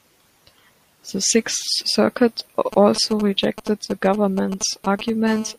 The Sixth Circuit also rejected the Government's arguments